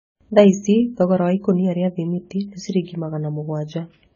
Thaa ici thogora wa ikũnia rĩa thimiti ni ciringi magana mũgwanja